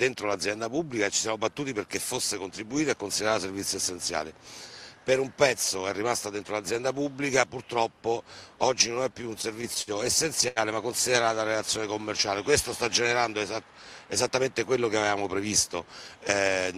dentro l'azienda pubblica e ci siamo battuti perché fosse contribuita e considerata servizio essenziale per un pezzo è rimasta dentro l'azienda pubblica, purtroppo oggi non è più un servizio essenziale ma considerata relazione commerciale. Questo sta generando esat esattamente quello che avevamo previsto eh,